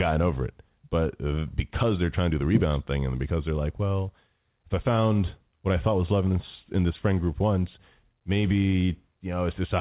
gotten over it. But uh, because they're trying to do the rebound thing, and because they're like, well, if I found what I thought was love in this, in this friend group once, maybe you know it's just a